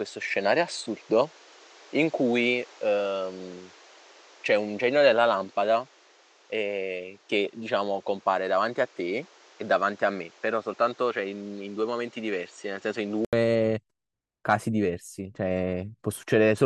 questo scenario assurdo in cui ehm, c'è un genio della lampada eh, che, diciamo, compare davanti a te e davanti a me, però soltanto cioè, in, in due momenti diversi, nel senso in due casi diversi. Cioè, può succedere solo